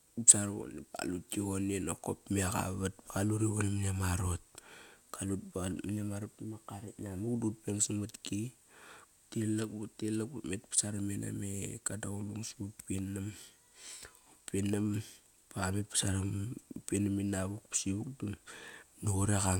sarovone ba qalut ki vone nokop. Ma eqa avat qaluri vone mania ma arot. Kalut ba qalut mania ma arot bama kar ekt namuk dut peng samat ki. Ut tilak, ba utilak but met saram mena me kadaulung sut pinam. Ut pinam ut pinam ina vuk ba sivuk du qure qang